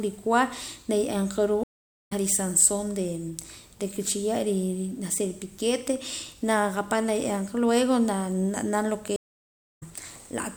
licuar na ye'em ri sazón reh chi ye' janaj sa ripiquite na kapaam na ye'eemka luego nab'an lo que la